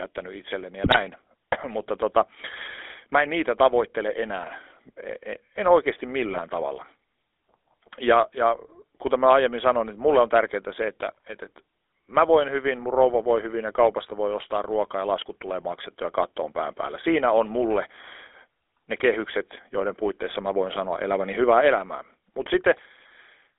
jättänyt itselleni ja näin, mutta tota, mä en niitä tavoittele enää. E-, e-, en oikeasti millään tavalla. Ja, ja kuten mä aiemmin sanoin, niin mulle on tärkeää se, että, että, että mä voin hyvin, mun rouva voi hyvin ja kaupasta voi ostaa ruokaa ja laskut tulee maksettua kattoon pään päällä. Siinä on mulle ne kehykset, joiden puitteissa mä voin sanoa eläväni hyvää elämää. Mutta sitten